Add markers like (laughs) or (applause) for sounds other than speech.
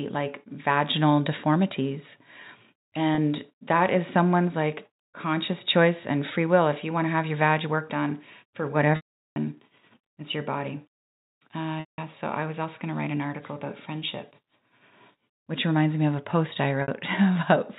like vaginal deformities. And that is someone's like conscious choice and free will. If you want to have your vag worked on for whatever reason, it's your body. Uh, yeah, so I was also going to write an article about friendship which reminds me of a post I wrote (laughs) about